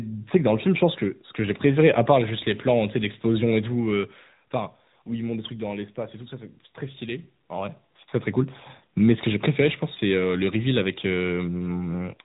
tu sais que dans le film, je pense que ce que j'ai préféré, à part juste les plans, tu sais, d'explosion et tout, euh, enfin, où ils montent des trucs dans l'espace et tout, ça, c'est très stylé, en vrai, c'est très très cool. Mais ce que j'ai préféré, je pense, c'est euh, le reveal avec euh,